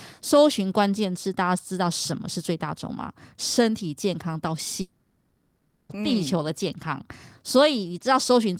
搜寻关键字，大家知道什么是最大众吗？身体健康到心地球的健康，所以你知道搜寻